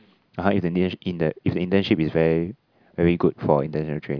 (uh huh) if the in the if the internship is very very good for intentional training